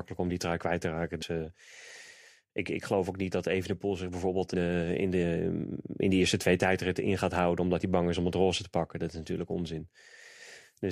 makkelijk om die trui kwijt te raken. Dus eh, ik, ik geloof ook niet dat Evenepoel zich bijvoorbeeld de, in, de, in de eerste twee tijdritten in gaat houden. Omdat hij bang is om het roze te pakken. Dat is natuurlijk onzin.